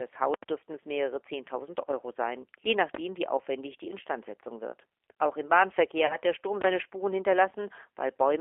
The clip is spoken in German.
das Haus dürften es mehrere 10.000 Euro sein, je nachdem, wie aufwendig die Instandsetzung wird. Auch im Bahnverkehr hat der Sturm seine Spuren hinterlassen, weil Bäume